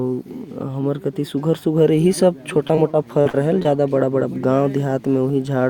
अउ कुछ कुछ